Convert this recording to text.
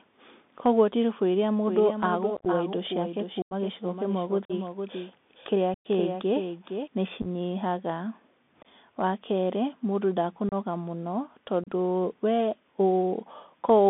Koguo tiribũ iria mũndũ egũkuwa indo ciake kuuma gĩcigo kĩmwe gũthiĩ kĩrĩa kĩngĩ, nĩcinyihaga. Wakerĩ, mũndũ ndekũnoga mũno tondũ wee korwo